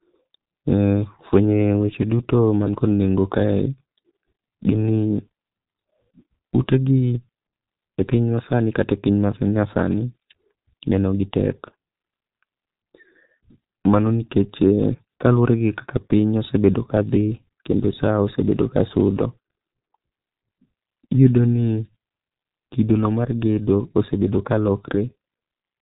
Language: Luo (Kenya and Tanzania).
fuenyo weche duto man kod nengo kae gin ute gi epiny masani kata epiny manyasani neno gi tek mano nikech kaluwor gi kaka piny osebedo kadhi kendo saa osebedo kasudo iyudoni kidono mar gedo osebedo kalokre